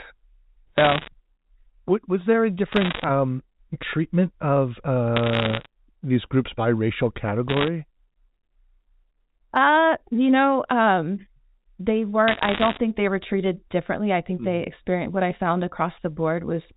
So, was there a different um, treatment of uh, these groups by racial category? Uh, you know, um, they weren't. I don't think they were treated differently. I think mm. they hmm. experienced what I found across the board was